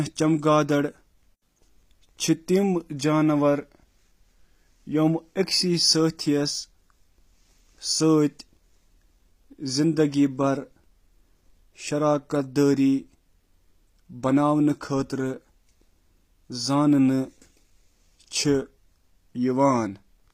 جانور یم اکسی سٲتھی سۭتۍ زندگی بھر شراکتہٕ بناونہٕ خٲطرٕ زاننہٕ چِھ یوان تمن منٛز چِھ شٲمل: اٹلانٹک پفنز، وولوز، بیور۔ دۄشوٕے چھِ شُرین ہٕنٛز دیکھ بھال خٲطرٕ مشہوٗر۔